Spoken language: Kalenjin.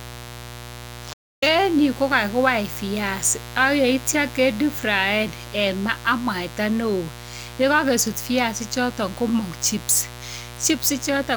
En yu kakiwai viasik. Ak yeitia ke deep fraen en maa ak mwaita neoo. Yekakesut viasik choton komong chips. Chips choton